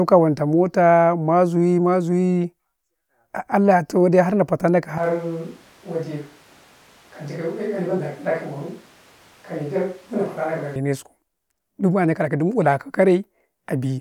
nataukau anka motaa, mazuyi -mazuyi, a'Allata wadiyaa, har na fatanakaa har mala, ka jagau 'yan 'yan1afa ka maruu, ka nijer, gid na fata nakau na ne nesuku, du mu ya nan kaw, rakum, duk mu'ulakau karee abii,